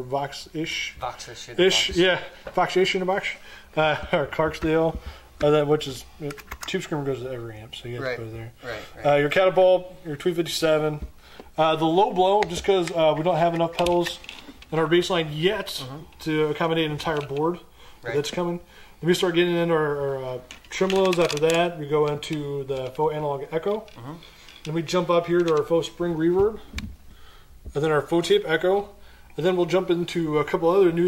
Vox ish. Vox ish. yeah. Vox ish in a Box. Uh, or Clarksdale, uh, that, which is uh, tube screamer goes to every amp, so you have right. to go there. Right. right. Uh, your Catapulp, your 257. Uh, the low blow, just because uh, we don't have enough pedals in our baseline yet mm-hmm. to accommodate an entire board right. that's coming. Then we start getting into our, our uh, tremolos after that. We go into the faux analog echo. and mm-hmm. Then we jump up here to our faux spring reverb and then our faux tape echo, and then we'll jump into a couple other new